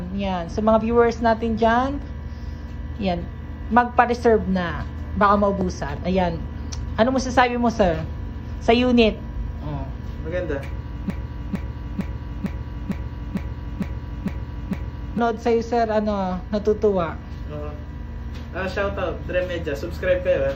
Yan, sa so, mga viewers natin dyan, yan, magpa-reserve na. Baka maubusan. Ayan. Ano mo masasabi mo sir? Sa unit? Oh. Maganda. nanonood sa'yo sir, ano, natutuwa. Uh -huh. Uh, ah, shout out, Remedia. Subscribe kayo.